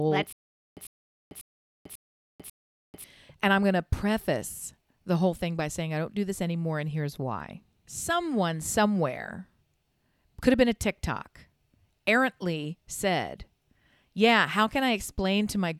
Let's and I'm going to preface the whole thing by saying I don't do this anymore, and here's why. Someone somewhere could have been a TikTok errantly said, "Yeah, how can I explain to my